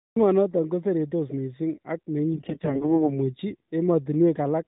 Emonoton ko seretos missing , ak meng'ik chechang kokomwechi emotunywek alak